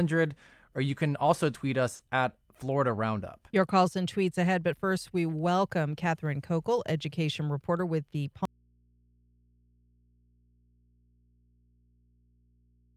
or you can also tweet us at Florida Roundup. Your calls and tweets ahead, but first we welcome Catherine Kokal, education reporter with the Palm